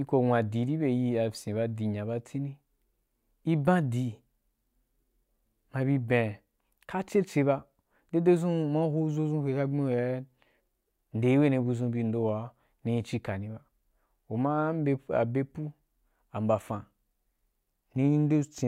i ko nwa di ibe afyin dinya ba tswi ibandi i mabi ben, ka ce ae ba, de de zun uma ho ko zun ma hwe ka bin hen den buzunri bin do wa ni ri ikani ba u ma a anbepu, ambafan, ni ri denchía